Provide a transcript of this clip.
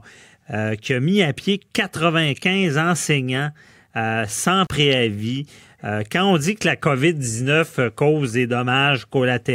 qui a mis à pied 95 enseignants sans préavis. quand on dit que la COVID-19 cause des dommages collatéraux,